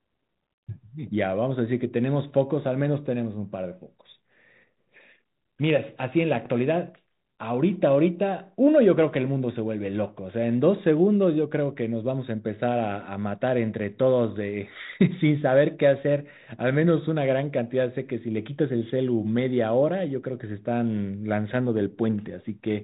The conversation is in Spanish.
Ya, vamos a decir que tenemos focos, al menos tenemos un par de focos. Miras, así en la actualidad, ahorita, ahorita, uno, yo creo que el mundo se vuelve loco. O sea, en dos segundos yo creo que nos vamos a empezar a, a matar entre todos de, sin saber qué hacer. Al menos una gran cantidad. Sé que si le quitas el celu media hora, yo creo que se están lanzando del puente. Así que